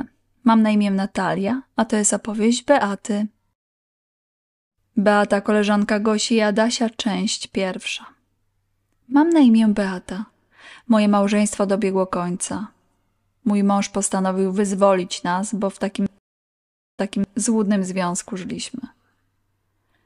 Mam na imię Natalia, a to jest opowieść Beaty. Beata, koleżanka Gosi i Adasia, część pierwsza. Mam na imię Beata. Moje małżeństwo dobiegło końca. Mój mąż postanowił wyzwolić nas, bo w takim złudnym związku żyliśmy.